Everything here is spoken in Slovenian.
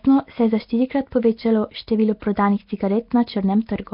se je za štirikrat povečalo število prodanih cigaret na črnem trgu.